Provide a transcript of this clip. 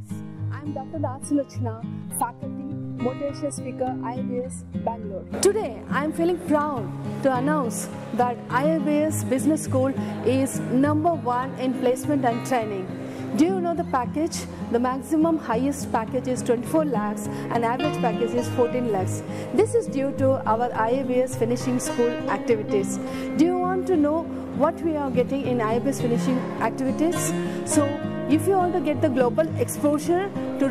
Dr. Raj faculty, speaker, IIBS, Bangalore. Today, I am feeling proud to announce that IIBS Business School is number one in placement and training. Do you know the package? The maximum highest package is 24 lakhs and average package is 14 lakhs. This is due to our IIBS finishing school activities. Do you want to know what we are getting in IIBS finishing activities? So if you want to get the global exposure to